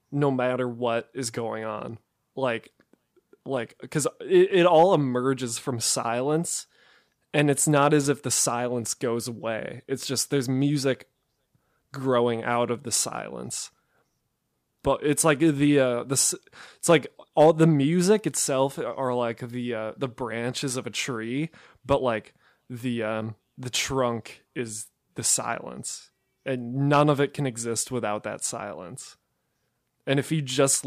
no matter what is going on. Like like because it, it, all emerges from silence and it's not as if the silence goes away it's just there's music growing out of the silence but it's like the uh this it's like all the music itself are like the uh the branches of a tree but like the um the trunk is the silence and none of it can exist without that silence. And if you just